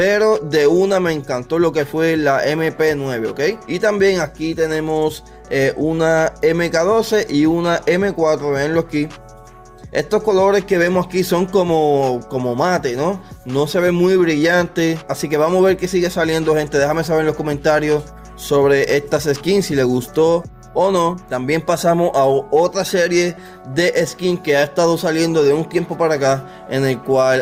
Pero de una me encantó lo que fue la MP9, ¿ok? Y también aquí tenemos eh, una MK12 y una M4, venlo aquí. Estos colores que vemos aquí son como, como mate, ¿no? No se ve muy brillante Así que vamos a ver qué sigue saliendo, gente. Déjame saber en los comentarios sobre estas skins, si les gustó o no. También pasamos a otra serie de skins que ha estado saliendo de un tiempo para acá, en el cual